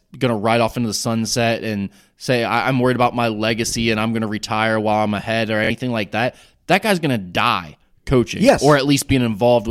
going to ride off into the sunset and say, I'm worried about my legacy and I'm going to retire while I'm ahead or anything like that. That guy's going to die coaching yes. or at least being involved